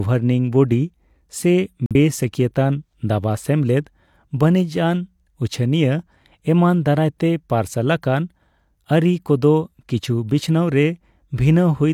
governing body, ᱥᱮ ᱵᱮᱼᱥᱟᱹᱠᱭᱟᱹᱛᱟᱱ ᱫᱟᱵᱟ ᱥᱮᱢᱞᱮᱫ, ᱵᱟᱹᱱᱤᱡᱽᱟᱱ ᱩᱪᱷᱟᱹᱱᱤᱭᱟᱹ ᱮᱢᱟᱱ ᱫᱟᱨᱟᱭᱛᱮ ᱯᱟᱨᱥᱟᱞ ᱟᱠᱟᱱ ᱟᱹᱨᱤ ᱠᱚᱫᱚ ᱠᱤᱪᱷᱩᱵᱤᱪᱷᱱᱟᱹᱣ ᱨᱮ ᱵᱷᱤᱱᱟᱹ ᱦᱩᱭ